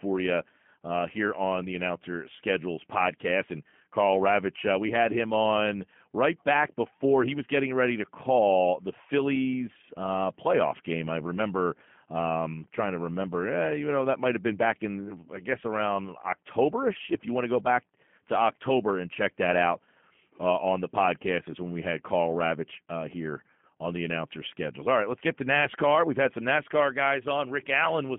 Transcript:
for you uh, here on the Announcer Schedules podcast. And Karl Ravech. Uh, we had him on right back before he was getting ready to call the Phillies uh, playoff game. I remember um, trying to remember, eh, you know, that might have been back in, I guess, around Octoberish. If you want to go back to October and check that out uh, on the podcast, is when we had Karl Ravech uh, here on the announcer schedules. All right, let's get to NASCAR. We've had some NASCAR guys on. Rick Allen was